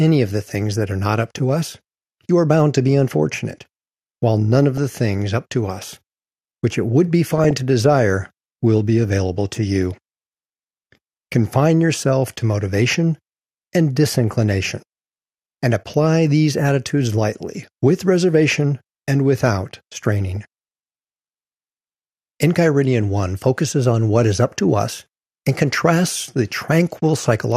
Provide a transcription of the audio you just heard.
any of the things that are not up to us, you are bound to be unfortunate, while none of the things up to us, which it would be fine to desire, will be available to you. Confine yourself to motivation and disinclination, and apply these attitudes lightly, with reservation and without straining. Enchiridion 1 focuses on what is up to us and contrasts the tranquil psychological